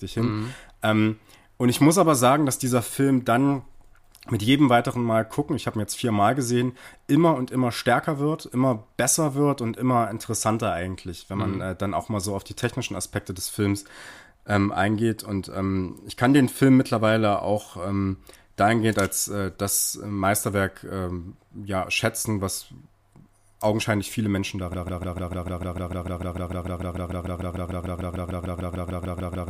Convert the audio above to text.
hin. Mhm. Ähm, und ich muss aber sagen, dass dieser Film dann mit jedem weiteren Mal gucken, ich habe ihn jetzt viermal gesehen, immer und immer stärker wird, immer besser wird und immer interessanter eigentlich, wenn man mhm. äh, dann auch mal so auf die technischen Aspekte des Films ähm, eingeht. Und ähm, ich kann den Film mittlerweile auch ähm, dahingehend als äh, das äh, Meisterwerk ähm, ja schätzen, was augenscheinlich viele Menschen darin